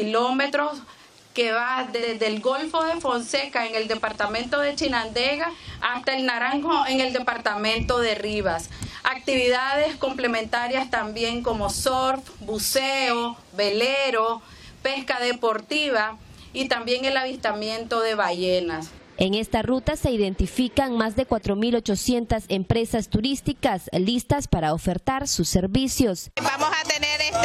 kilómetros que va desde el Golfo de Fonseca en el departamento de Chinandega hasta el Naranjo en el departamento de Rivas actividades complementarias también como surf, buceo, velero, pesca deportiva y también el avistamiento de ballenas. En esta ruta se identifican más de 4.800 empresas turísticas listas para ofertar sus servicios. Vamos a tener